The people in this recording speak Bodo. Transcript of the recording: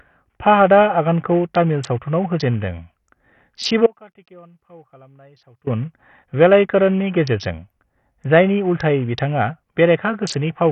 फाहादा आगानखौ तामिल सावथुनाव होजेनदों, सावथुन वेलाइकरननि गेजेरजों, जायनि उल्थायै बिथाङा बेरेखा गोसोनि फाव